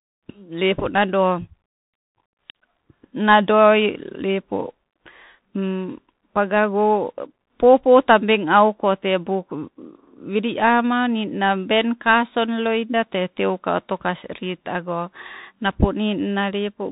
lepo nado, nadoi lepo pagago popo tabeng auko te buk wili ama, ninna ben carson loida tee teuka otokas rit ago, napo ninna lepo